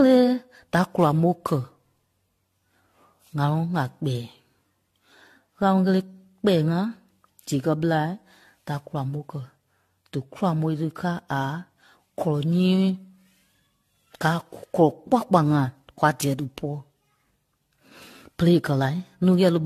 kélee da golaŋ ɓo kɛ̀ ŋàloŋ a kpɛ̀ɛ. ɣáloŋ kélee kpɛɛ ŋá, díi kɛ́ ɓelai da golaŋ ɓo kɛ̀. Dí kolaŋ ɓoi tí káa aâ kɔlɔ nyíi gáa a kɔlɔ kpua kpua ŋa kwa dɛ̀ɛ dípɔ. Berei è kɛ̀ lai, núu ɣɛɛlu